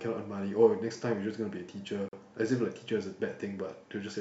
cannot earn money oh next time you're just gonna be a teacher as if like teacher is a bad thing but they'll just say